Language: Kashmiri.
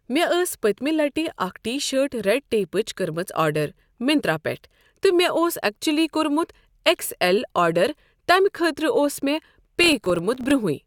مےٚ ٲس پٔتمہِ لَٹہِ اَکھ ٹیٖشٲٹ رٮ۪ڈ ٹیپٕچ کٔرمٕژ آرڈَر مِنترٛا پٮ۪ٹھ تہٕ مےٚ اوس اٮ۪کچُلی کوٚرمُت اٮ۪کٕس اٮ۪ل آرڈَر تَمہِ خٲطرٕ اوس مےٚ پے کوٚرمُت برونٛہٕٕے۔